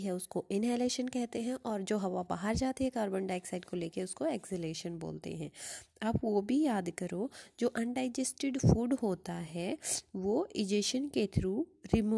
है उसको इनहेलेशन कहते हैं और जो हवा बाहर जाती है कार्बन डाइऑक्साइड को लेके उसको एक्सेलेशन बोलते हैं आप वो भी याद करो जो अनडाइजेस्टेड फूड होता है वो इजेशन के थ्रू रिमूव